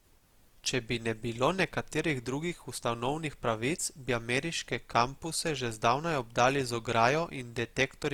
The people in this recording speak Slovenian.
Če bi ne bilo nekaterih drugih ustavnih pravic, bi ameriške kampuse že zdavnaj obdali z ograjo in detektorji